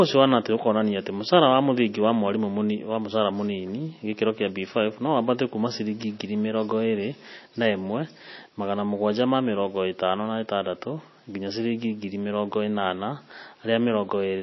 ũcio wa Knut ũkuonania atĩ mũcara wa mũthingi wa mwarimũ wa mũcaara mũnini Grade B5 no wambatwo kuuma ciringi ngiri mirongo iri na imwee magana mũgwanja ma mĩrongo ĩtano na ĩtandatu nginya ciringi ngiri mĩrongo ĩnana rĩa mĩrongo ĩrĩ